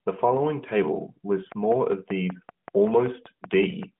The following table lists more of these "almost"-"D"